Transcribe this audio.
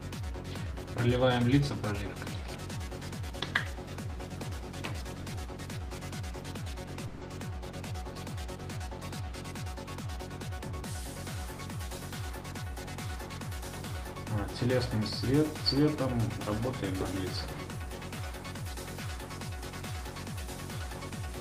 Проливаем лица проливкой. А, телесным цвет, цветом работаем над лицом.